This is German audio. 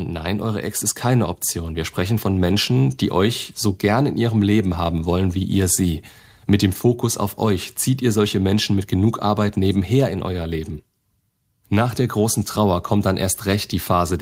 Und nein, eure Ex ist keine Option. Wir sprechen von Menschen, die euch so gern in ihrem Leben haben wollen, wie ihr sie. Mit dem Fokus auf euch zieht ihr solche Menschen mit genug Arbeit nebenher in euer Leben. Nach der großen Trauer kommt dann erst recht die Phase